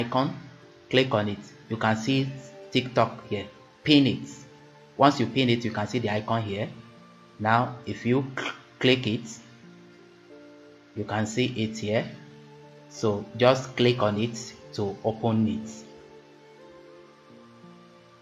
icon click on it you can see TikTok here pin it once you pin it you can see the icon here now if you click it you can see it here so just click on it to open it